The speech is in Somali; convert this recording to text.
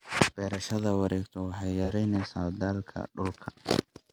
Beerashada wareegtadu waxay yaraynaysaa daalka dhulka.